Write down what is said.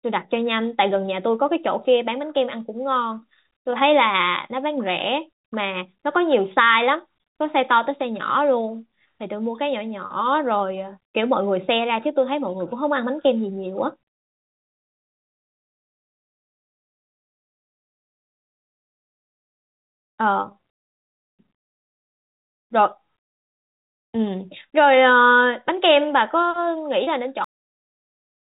tôi đặt cho nhanh tại gần nhà tôi có cái chỗ kia bán bánh kem ăn cũng ngon tôi thấy là nó bán rẻ mà nó có nhiều size lắm có size to tới size nhỏ luôn thì tôi mua cái nhỏ nhỏ rồi ờ, kiểu mọi người share ra chứ tôi thấy mọi người cũng không ăn bánh kem gì nhiều á ờ rồi ừ rồi ờ, bánh kem bà có nghĩ là nên chọn